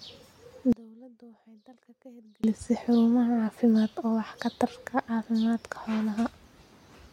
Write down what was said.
Dawladdu waxay dalka ka hirgelisay xarumo caafimaad oo wax ka tarta caafimaadka xoolaha.